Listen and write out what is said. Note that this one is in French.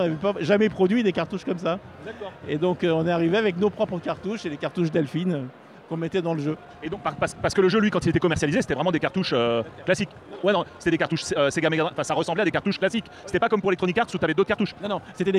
n'avait jamais produit des cartouches comme ça. Et donc euh, on est arrivé avec nos propres cartouches et les cartouches Delphine qu'on mettait dans le jeu. Et donc, parce, parce, que le jeu, lui, quand il était commercialisé, c'était vraiment des cartouches euh, classiques. Ouais, non, c'était des cartouches euh, Sega Mega Drive. Enfin, ça ressemblait à des cartouches classiques. C'était pas comme pour Electronic Arts où tu avais d'autres cartouches. Non, non, c'était des